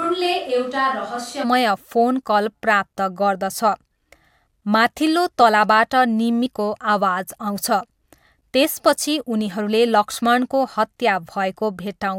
तरुणले एउटा रहस्यमय phone call प्राप्त गर्दछ, माथिल्लो तलाबाट निम्मीको आवाज आउँछ, त्यसपछि उनीहरूले लक्ष्मणको हत्या भएको भेट्टाउँछन्।